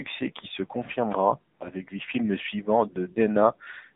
succès qui se confirmera avec les films suivants de Deanna